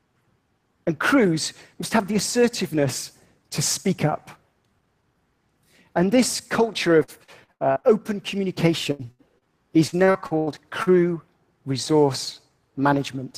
and crews must have the assertiveness to speak up. And this culture of uh, open communication is now called crew resource management